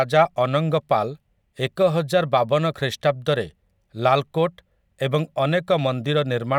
ରାଜା ଅନଙ୍ଗ ପାଲ୍ ଏକହଜାରବାବନ ଖ୍ରୀଷ୍ଟାବ୍ଦରେ ଲାଲ୍ କୋଟ୍ ଏବଂ ଅନେକ ମନ୍ଦିର ନିର୍ମାଣ